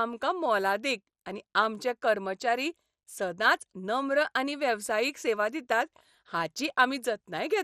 आमकां मोलादीक आनी आमचे कर्मचारी सदांच नम्र आनी वेवसायीक सेवा दितात हाची आमी जतनाय